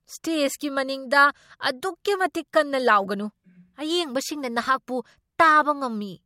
ꯁ꯭ꯇꯦꯖꯀꯤ ꯃꯅꯤꯡꯗ ꯑꯗꯨꯛꯀꯤ ꯃꯇꯤꯛ ꯀꯟꯅ ꯂꯥꯎꯒꯅꯨ꯫ ꯑꯌꯦꯡꯕꯁꯤꯡꯅ ꯅꯍꯥꯛꯄꯨ ꯇꯥꯕ ꯉꯝꯃꯤ꯫